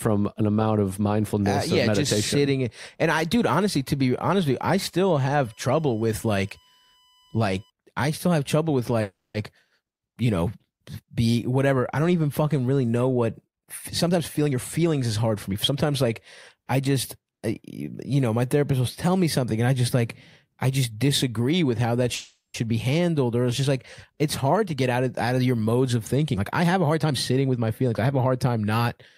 from an amount of mindfulness uh, yeah, meditation. Just sitting in, and I dude, honestly, to be honest with you, I still have trouble with like like I still have trouble with like, you know, be whatever. I don't even fucking really know what sometimes feeling your feelings is hard for me. Sometimes like I just you know, my therapist will tell me something and I just like I just disagree with how that should be handled, or it's just like it's hard to get out of out of your modes of thinking. Like I have a hard time sitting with my feelings. I have a hard time not.